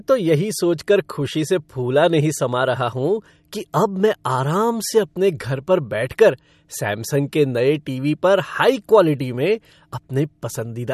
तो यही सोचकर खुशी से फूला नहीं समा रहा हूँ कि अब मैं आराम से अपने घर पर बैठकर सैमसंग के नए टीवी पर हाई क्वालिटी में अपने पसंदीदा